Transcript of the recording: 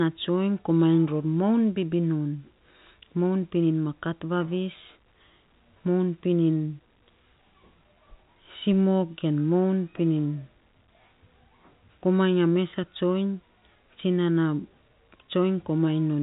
na tsoiny, komainy ror moun bibinan, ping ma kat vavis, moun pining simok ge moun pining komainy a mes a tsoiny, tsinan na tsoiny komainy non